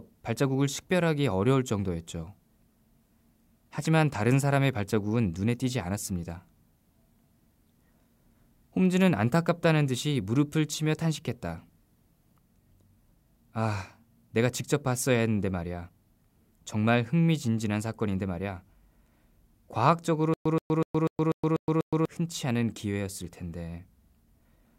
발자국을 식별하기 어려울 정도였죠. 하지만 다른 사람의 발자국은 눈에 띄지 않았습니다. 홈즈는 안타깝다는 듯이 무릎을 치며 탄식했다. 아, 내가 직접 봤어야 했는데 말이야. 정말 흥미진진한 사건인데 말이야. 과학적으로 흔치 않은 기회였을 텐데.